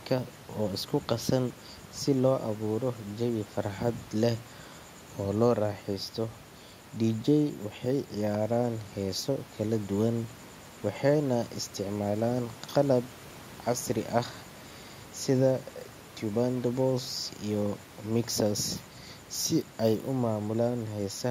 oo isku qasan si loo abuuro jawi farxad leh oo la raaxaysto. DJ waxay ciyaaraan heeso kala duwan, waxayna isticmaalaan qalab casri ah sida turntables iyo mixers si ay u maamulaan heesaha,